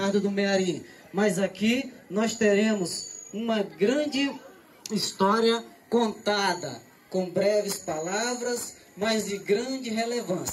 do Mearim. Mas aqui nós teremos uma grande história contada com breves palavras, mas de grande relevância.